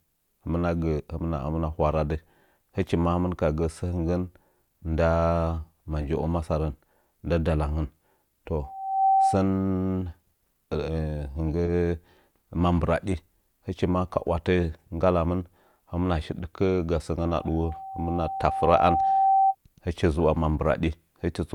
hinna gə hɨnna hwaradɨ hɨchi ma hɨn mɨn gə sə hinggən nda maje'o masarən nda dala ngən tuh sən hɨnggə mambɨraɗin hɨchi ma kawata ngga lamɨn hɨ mna shi dɨkə'ə gassəngən aɗɨwo hɨmna taɗɨra'an hɨchi zi wa mambɨraɗi hɨchi tsu